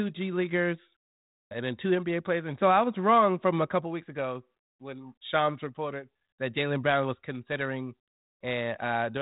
G leaguers and then two NBA players. And so I was wrong from a couple weeks ago when Shams reported that Jaylen Brown was considering and uh, during